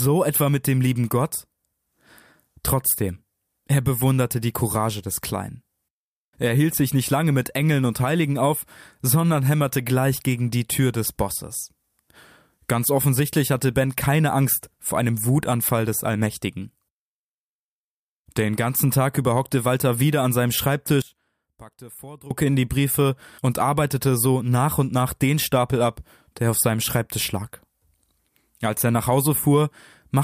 so etwa mit dem lieben Gott? Trotzdem, er bewunderte die Courage des Kleinen. Er hielt sich nicht lange mit Engeln und Heiligen auf, sondern hämmerte gleich gegen die Tür des Bosses. Ganz offensichtlich hatte Ben keine Angst vor einem Wutanfall des Allmächtigen. Den ganzen Tag über hockte Walter wieder an seinem Schreibtisch, packte Vordrucke in die Briefe und arbeitete so nach und nach den Stapel ab, der auf seinem Schreibtisch lag. Als er nach Hause fuhr,